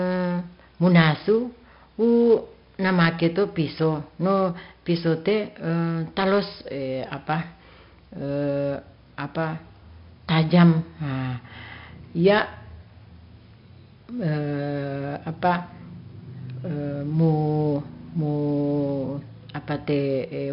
munasu wu namake to piso no piso te talos tajam ya' mu